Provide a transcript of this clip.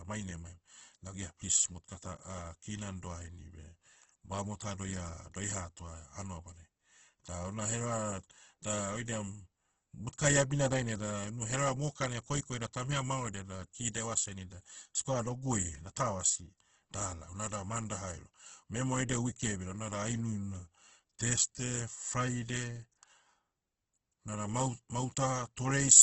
maina emaim. Naga iah pis, motuka ta- kinan doh aheni beh, bamo ta doaia, doaiha atoa, hanua badai. Da ouna hereva, da oidiam, motuka iabina dainai da, unu hereva mokan ea koikoi da tame hamaorodia da ki devas heni da, squad ogui, data vasi. Dala, unada mandahaero. Memero edia wikiai beda unada ah inuinua. Thursday, friday, nada mau- mauta, tore